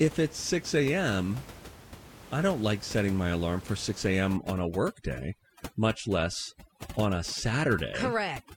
if it's six AM, I don't like setting my alarm for 6 a.m. on a work day, much less on a Saturday. Correct.